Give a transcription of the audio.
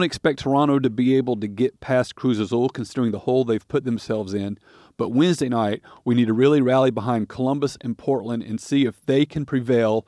expect Toronto to be able to get past Cruz Azul considering the hole they've put themselves in. But Wednesday night, we need to really rally behind Columbus and Portland and see if they can prevail